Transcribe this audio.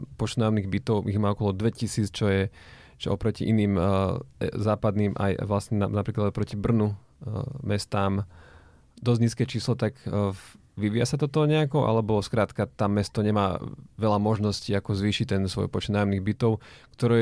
počtu nájomných bytov, ich má okolo 2000, čo je čo oproti iným uh, západným, aj vlastne na, napríklad proti Brnu uh, mestám, dosť nízke číslo, tak uh, Vyvia sa toto nejako, alebo skrátka tam mesto nemá veľa možností, ako zvýšiť ten svoj počet nájomných bytov, ktoré,